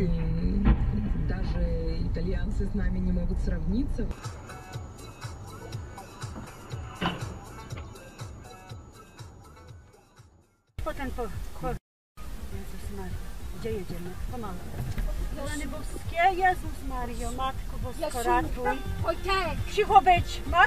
Matko Bosko, ratuj. Ojciec, tak. być.